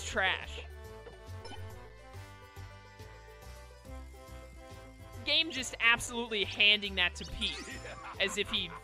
trash. Game just absolutely handing that to Pete as if he